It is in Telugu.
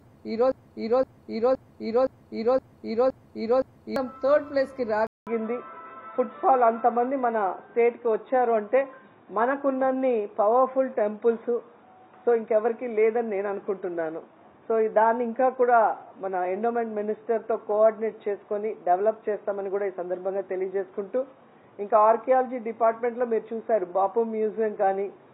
థర్డ్ ప్లేస్కి రాగలిగింది ఫుట్ఫాల్ అంతమంది మన స్టేట్కి వచ్చారు అంటే మనకున్నన్ని పవర్ఫుల్ టెంపుల్స్ సో ఇంకెవరికి లేదని నేను అనుకుంటున్నాను సో దాన్ని ఇంకా కూడా మన ఎండోమెంట్ మినిస్టర్తో కోఆర్డినేట్ చేసుకొని డెవలప్ చేస్తామని కూడా ఈ సందర్భంగా తెలియజేసుకుంటూ ఇంకా ఆర్కియాలజీ డిపార్ట్మెంట్లో మీరు చూశారు బాపు మ్యూజియం కానీ